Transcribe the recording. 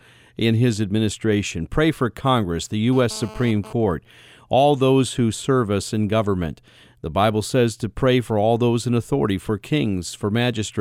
in his administration, pray for Congress, the U.S. Supreme Court, all those who serve us in government. The Bible says to pray for all those in authority, for kings, for magistrates,